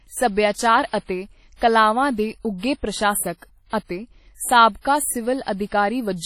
ਸੱਭਿਆਚਾਰ ਅਤੇ ਕਲਾਵਾਂ ਦੇ ਉਘੇ ਪ੍ਰਸ਼ਾਸਕ, ਅਤੇ ਸਾਬਕਾ ਸਿਵਲ ਅਧਿਕਾਰੀ ਵਜੋਂ